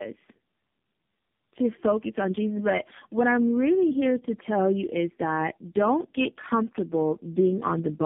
to focus on Jesus. But what I'm really here to tell you is that don't get comfortable being on the